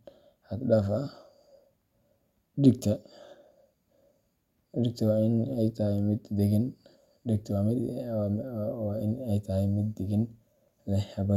ah. Dhedigta waa in ay tahay mid deggan, leh